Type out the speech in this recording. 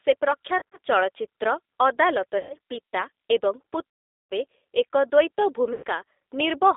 ସେ ପ୍ରଖ୍ୟାତ ଚଳଚ୍ଚିତ୍ର 'ଅଦାଲତ'ରେ ପିତା ଏବଂ ପୁତ୍ର ଭାବେ ଏକ ଦ୍ୱୈତ ଭୂମିକା ନିର୍ବହନ